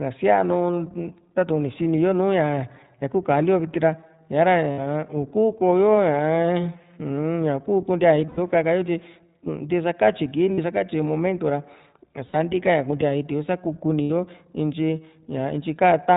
ná sianu tatu´n ni sini yo nùù ña ñaku ka´a lio viti ra sa´ra ña uku koýo ñaa uu-n ña u´ku kuntíaña yo kakayo tyi ntisa katyi kii ntisakatyi momento santika ña kuntía ña iti yo saku kuni yo intyi ña ntyi ká